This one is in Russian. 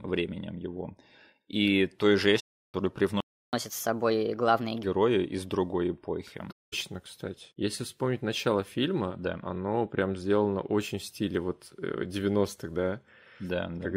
временем его, и той жестью, которую привносят с собой главные герои из другой эпохи. Точно, кстати. Если вспомнить начало фильма, да. оно прям сделано очень в стиле вот 90-х, э, да, да, да.